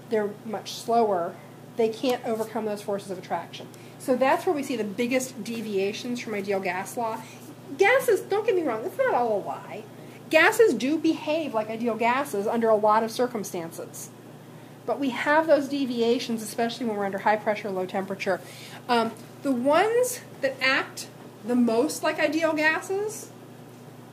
They're much slower. They can't overcome those forces of attraction. So that's where we see the biggest deviations from ideal gas law. Gases, don't get me wrong, it's not all a lie. Gases do behave like ideal gases under a lot of circumstances. But we have those deviations, especially when we're under high pressure, low temperature. Um, the ones that act the most like ideal gases